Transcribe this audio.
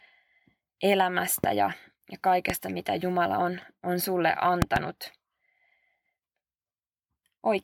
elämästä ja, ja kaikesta, mitä Jumala on, on sulle antanut.